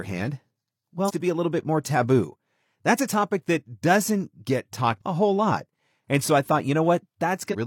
hand, well, to be a little bit more taboo. That's a topic that doesn't get talked a whole lot. And so I thought, you know what? That's going really